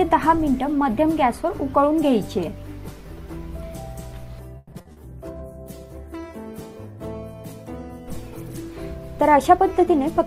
दहा मिनटं मध्यम गॅसवर उकळून घ्यायची आहे तर अशा पद्धतीने फक्त